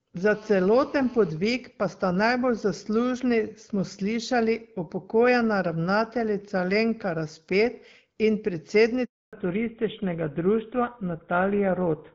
Za celoten podvig pa sta najbolj zaslužni, smo slišali, upokojena ravnateljica Lenka Raspet in predsednica turističnega društva Natalija Rot.